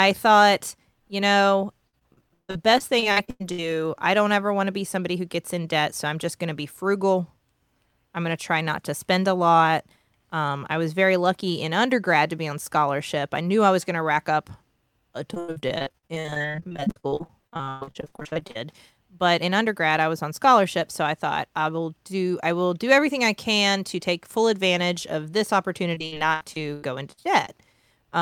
thought, you know, the best thing I can do. I don't ever want to be somebody who gets in debt, so I'm just going to be frugal. I'm going to try not to spend a lot. Um, I was very lucky in undergrad to be on scholarship. I knew I was going to rack up a ton of debt in med school, um, which of course I did. But in undergrad, I was on scholarship, so I thought I will do I will do everything I can to take full advantage of this opportunity, not to go into debt. Um,